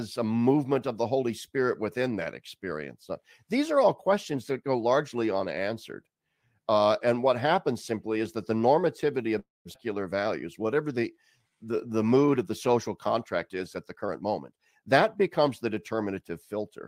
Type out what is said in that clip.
as a movement of the holy spirit within that experience uh, these are all questions that go largely unanswered uh, and what happens simply is that the normativity of secular values whatever the, the the mood of the social contract is at the current moment that becomes the determinative filter